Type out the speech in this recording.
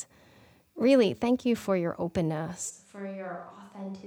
really, thank you for your openness, for your authenticity